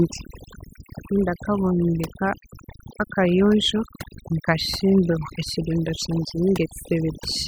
akenda kaboniire ka k'akayonjo nkashembeho ekironda kyangye ninga ekisebe